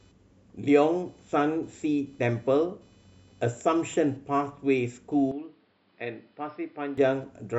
Leong San See Temple Assumption Pathway School and Pasir Panjang